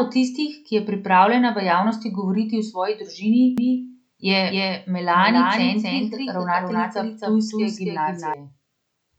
od tistih, ki je pripravljena v javnosti govoriti o svoji družini, je Melani Centrih, ravnateljica ptujske gimnazije.